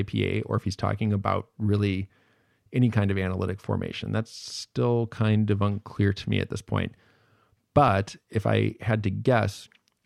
IPA or if he's talking about really any kind of analytic formation. That's still kind of unclear to me at this point. But if I had to guess,